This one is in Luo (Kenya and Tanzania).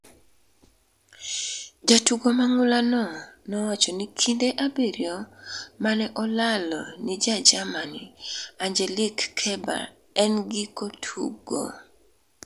jatugo mang'ula no nowacho ni kinde abiriyo mane olalo ni ja Germany Angelique Kerber e giko tugo